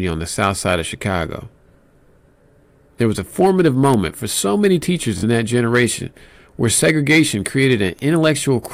on the south side of Chicago. There was a formative moment for so many teachers in that generation where segregation created an intellectual